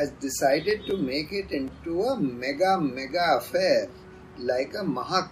has decided to make it into a mega, mega affair, like a Mahakumbh